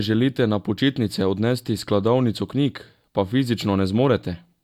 želite na počitnice odnesti skladovnico knjig, pa fizično ne zmorete?